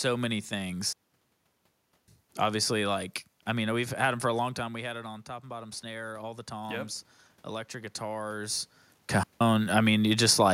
many things. obviously, like, I mean, we've had them for a long time. We had it on top and bottom snare, all the toms, yep. electric guitars, cajon. I mean, you just